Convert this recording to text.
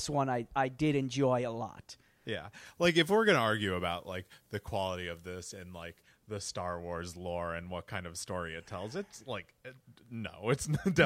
one I, I did enjoy a lot. Yeah. Like if we're going to argue about like the quality of this and like the Star Wars lore and what kind of story it tells, it's like uh, no, it's definitely